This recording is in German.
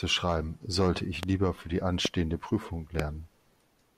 schreiben, sollte ich lieber für die anstehende Prüfung lernen.